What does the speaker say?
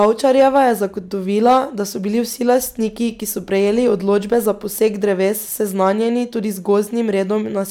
Tavčarjeva je zagotovila, da so bili vsi lastniki, ki so prejeli odločbe za posek dreves, seznanjeni tudi z gozdnim redom na